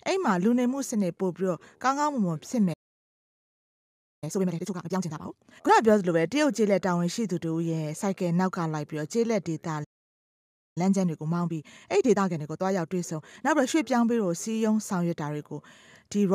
အဲ့မှာလူနေမှုစနစ်ပို့ပြီးတော့ကောင်းကောင်းမွန်မွန်ဖြစ်မယ်ဆိုပေမဲ့လည်းတချို့ကမပြောင်းချင်ကြပါဘူးခုနပြောသလိုပဲတရုတ်ကျေးလက်တာဝန်ရှိသူတို့ရဲ့စိုက်ကယ်နောက်ကလိုက်ပြီးတော့ကျေးလက်ဒေတာလမ်းကျန်းတွေကိုမောင်းပြီးအဲ့ဒေတာကန်တွေကိုတွားရောက်တွေ့ဆုံနောက်ပြီးရွှေ့ပြောင်းပြီးတော့စီးယုံဆောင်ရွက်တာတွေကိုဒီ